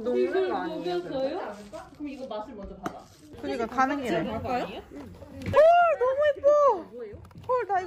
녹는 거아요 그럼 이거 맛을 먼저 봐봐. 그러니까 가는 길에 헐 너무 예뻐. 헐나 이거